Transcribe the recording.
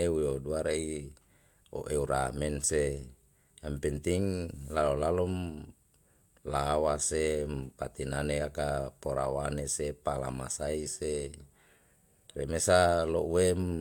eu dua rei u eo ramense yang penting lalo lalom lawasem patinane yaka polawane sepa lamasae ise remesa lo'uem